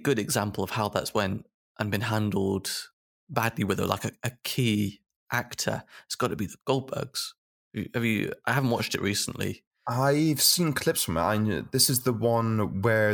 good example of how that's went and been handled badly with like a, a key actor, it's got to be the Goldbergs. Have you? I haven't watched it recently, I've seen clips from it. I, this is the one where